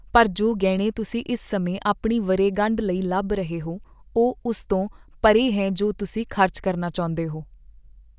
ਪਰ ਜੋ ਗਹਿਣੇ ਤੁਸੀਂ ਇਸ ਸਮੇਂ ਆਪਣੀ ਵਰ੍ਹੇਗੰਢ ਲਈ ਲੱਭ ਰਹੇ ਹੋ, ਉਹ ਉਸ ਤੋਂ ਪਰੇ ਹੈ ਜੋ ਤੁਸੀਂ ਖ਼ਰਚ ਕਰਨਾ ਚਾਹੁੰਦੇ ਹੋ।